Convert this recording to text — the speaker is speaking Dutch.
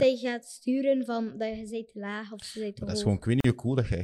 hij gaat sturen van dat je zit te laag of ze zit hoog. Dat is gewoon, ik weet niet, cool dat je